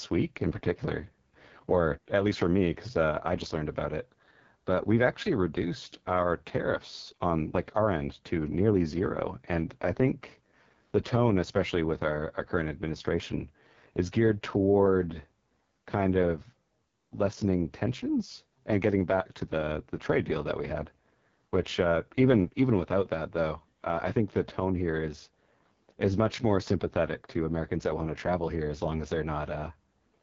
week in particular, or at least for me, because uh, I just learned about it. But we've actually reduced our tariffs on like our end to nearly zero, and I think the tone, especially with our, our current administration, is geared toward kind of lessening tensions and getting back to the the trade deal that we had. Which uh, even even without that, though, uh, I think the tone here is is much more sympathetic to Americans that want to travel here as long as they're not uh,